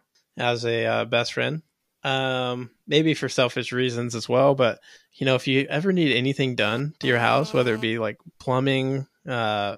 as a uh, best friend. Um, maybe for selfish reasons as well, but you know, if you ever need anything done to your house, whether it be like plumbing, uh,